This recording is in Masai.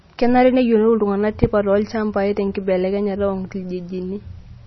Kenare neyiolou ltung'ana tipat oo lchambai te nkibelekenyata oo lkijijini